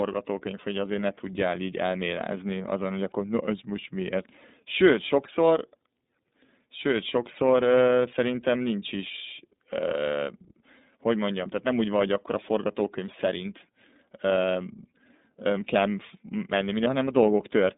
forgatókönyv, hogy azért ne tudjál így elmélázni azon, hogy akkor na, ez most miért. Sőt, sokszor sőt, sokszor szerintem nincs is hogy mondjam, tehát nem úgy van, hogy akkor a forgatókönyv szerint kell menni mindig, hanem a dolgok történnek.